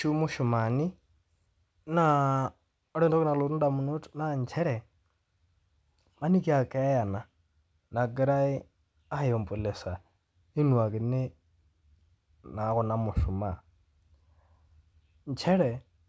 mushumaani naa ore entoki nalotu indamunot naa inchere maniki aa keeya ana nagirai aiombolesa neinuakini naa kuna mushumaa, inchere